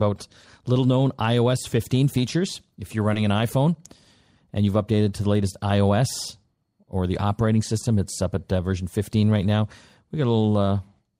about little known iOS 15 features. If you're running an iPhone and you've updated to the latest iOS or the operating system, it's up at uh, version 15 right now. We got a little uh,